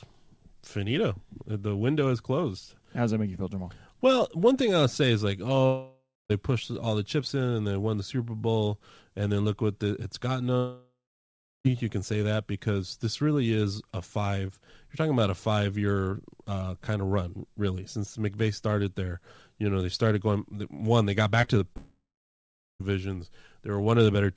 finito. The window is closed. How does that make you feel, Jamaal? Well, one thing I'll say is like, oh, they pushed all the chips in and they won the Super Bowl, and then look what the, it's gotten them. think you can say that because this really is a five. You're talking about a five-year uh, kind of run, really, since McVay started there. You know, they started going one. They got back to the divisions. They were one of the better